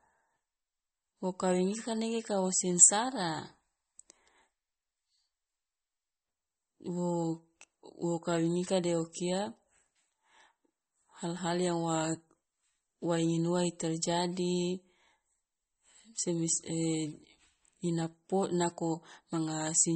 wo kawing ika nege ka wo singsara, wo kawing ika de o kia hal- hal yang wa wa ingin ua i terjadi semis i po nako manga sinyia